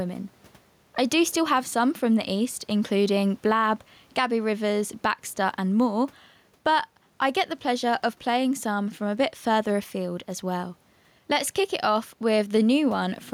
women. I do still have some from the east, including Blab, Gabby Rivers, Baxter, and more, but I get the pleasure of playing some from a bit further afield as well. Let's kick it off with the new one